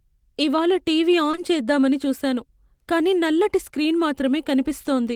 ఇవాళ్ళ TV on చేద్దామని చూసాను, కానీ నల్లటి స్క్రీన్ మాత్రమే కనిపిస్తోంది.